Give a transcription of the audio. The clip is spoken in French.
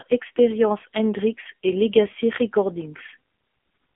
Experience Hendrix et Legacy Recordings.